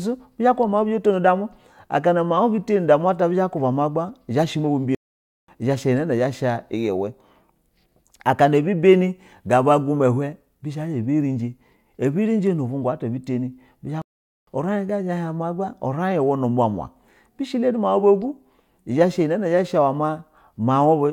panishɛ kuma maun bu zha ma tono udamu mau bu ka tani udamu bizha kuba magba izha shɛ ma bu biyo izha sha iyi na zha ya sha iyi uwe akana abu bani ga bu a guma uhen bzha ba zha ba rɛji a bi rɛji nu bunga ata oto ata abu tani urɛin ga na abu tani bizha ba ku ba ma gba urɛ uwe nu umuma ma bi shɛ lani mau bu ogu izhɛ ya sham au ba